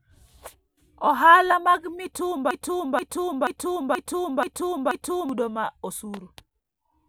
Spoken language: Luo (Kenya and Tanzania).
Ohala mag mitumba chudo mar osuru